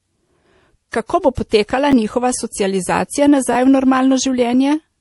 Kako bo potekala njihova socializacija nazaj v normalno življenje?